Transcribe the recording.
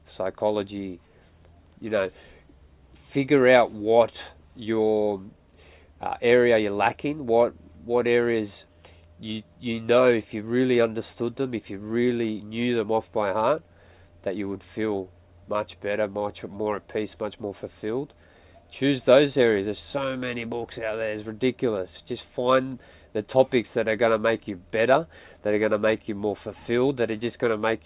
psychology. You know, figure out what your uh, area you're lacking, what what areas you you know if you really understood them, if you really knew them off by heart, that you would feel much better, much more at peace, much more fulfilled. Choose those areas. There's so many books out there. It's ridiculous. Just find the topics that are going to make you better, that are going to make you more fulfilled, that are just going to make